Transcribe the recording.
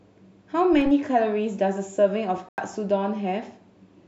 how many calories does a serving of Katsudon have